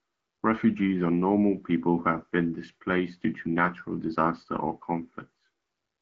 Refugees are normal people who have been displaced due to natural disaster or conflicts